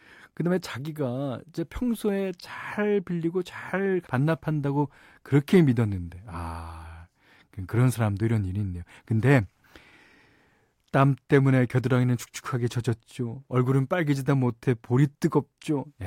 그 다음에 자기가 이제 평소에 잘 빌리고 잘 반납한다고 그렇게 믿었는데, 아, 그런 사람도 이런 일이 있네요. 근데, 땀 때문에 겨드랑이는 축축하게 젖었죠. 얼굴은 빨개지다 못해 볼이 뜨겁죠.